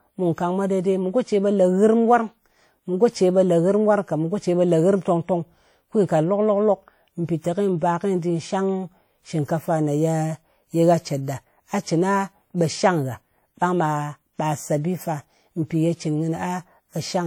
mu kang mwa dei-dei. Go ce ɓe le nghɨrm warng. Go ce ɓe le nghɨrm warng ka. Go ce ɓe le nghɨrm tong-tong, kwi kàt lok lok lok lok. Mpì te kìy bà kiy ndi shang shingkafa nè ye, ye gha cèt ɗa. A cɨn a ɓe shang ngha. Ɓang ɓa ɓa se bi fa. Mpì ye cɨn a ɓe shang